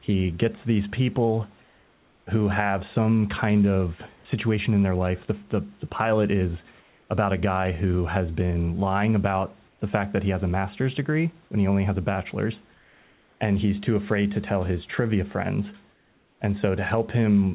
he gets these people who have some kind of situation in their life. The, the, the, pilot is about a guy who has been lying about the fact that he has a master's degree when he only has a bachelor's, and he's too afraid to tell his trivia friends. And so, to help him